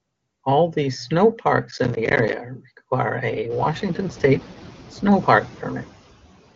All the sno-parks in the area require a Washington state "Sno-Park Permit".